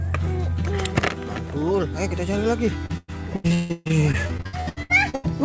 Mantul, ayo kita cari lagi. Wih. Wah, loh